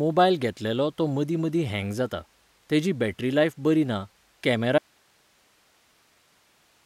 Mobile घेतलेलो तो मदीं मदीं hang जाता. तेजी battery life बरी ना, कॅमराय